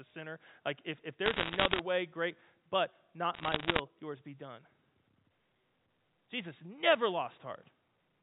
a sinner, like if, if there's another way, great, but not my will, yours be done. Jesus never lost heart.